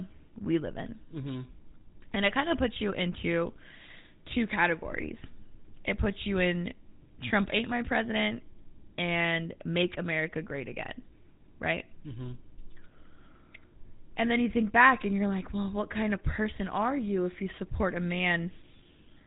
we live in. Mm-hmm. And it kind of puts you into two categories. It puts you in Trump ain't my president and make America great again, right? Mm-hmm. And then you think back and you're like, well, what kind of person are you if you support a man